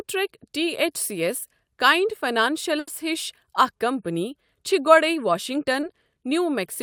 track T H C یس، Kind financials ہِش اکھ کمپنی، چھِ گۄڈَے واشِنگٹن، نیوٗ میکسِکو،